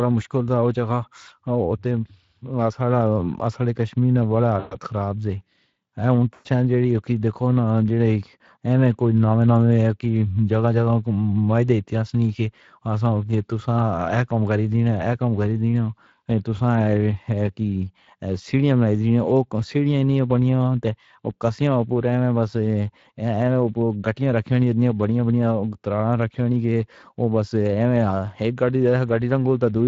وڈی مشکل والی اے، پر ساڈے کیتے آسان اے۔ کشمیر وچ حالات خراب نی، اساں پچھوں یوکی ݙیکھو۔ جیڑھے ایویں کوئی نئیں، اساں کتھائیں وی میدان وچ تاریخ نئیں رکھدی کہ تساں ایہہ کم کر ݙیو یا نہ کر ݙیو۔ ایہہ سی ڈی ایم لیائی ڳئی اے، اوہ سی ڈی اینی بݨواو تے کسے ٻئے عہدے تے بہہ ونڄو۔ اُتّے گاڑیاں رکھݨیاں نی، وڈیاں وڈیاں ٹرالیاں رکھݨیاں نی۔ اوہ بس ایہہ ہیگ گاڑی دی گاڑی نال ڳالھ اے، تے ݙوجھی نال